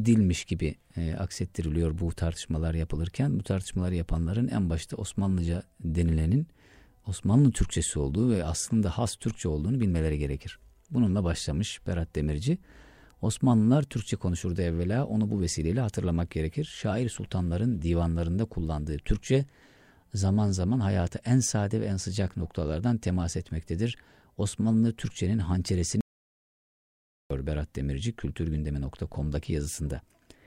dilmiş gibi e, aksettiriliyor bu tartışmalar yapılırken. Bu tartışmaları yapanların en başta Osmanlıca denilenin Osmanlı Türkçesi olduğu ve aslında has Türkçe olduğunu bilmeleri gerekir. Bununla başlamış Berat Demirci. Osmanlılar Türkçe konuşurdu evvela onu bu vesileyle hatırlamak gerekir. Şair sultanların divanlarında kullandığı Türkçe zaman zaman hayata en sade ve en sıcak noktalardan temas etmektedir. Osmanlı Türkçenin hançeresini diyor Berat Demirci kültürgündemi.com'daki yazısında.